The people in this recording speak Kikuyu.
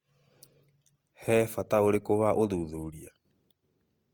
He bata ũrĩkũ wa ũthuthuria?